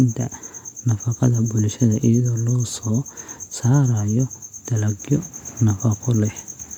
nafaqada bulshada iyadoo la soo saarayo dalagyo nafaqo leh.